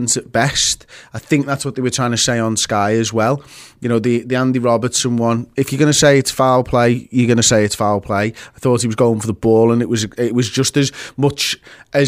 at best. I think that's what they were trying to say on Sky as well. You know, the the Andy Robertson one. If you're going to say it's foul play, you're going to say it's foul play. I thought he was going for the ball, and it was it was just as much as